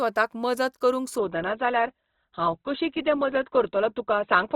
स्वताक मजत करूंक सोदना जाल्यार हांव कशी कितें मजत करतलों तुका, सांग